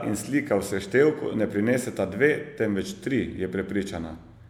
in slika v seštevku ne prineseta dve, temveč tri, je prepričana.